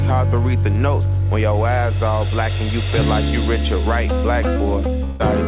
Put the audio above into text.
hard to read the notes when your eyes all black and you feel like you Richard Wright, black boy. Started